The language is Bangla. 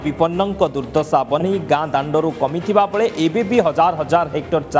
বিপন্নঙ্ক দুর্দশা বন্যা পাণি গাঁ দাণ্ডর কমিথিবা বেড়ে এবে বি হাজার হাজার হেক্টর